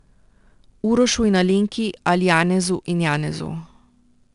Urošu in Alenki ali Janezu in Janezu.